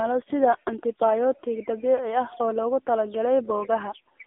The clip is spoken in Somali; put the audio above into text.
sida antibiyootig dabiici ah oo loogu talagalay boogaha.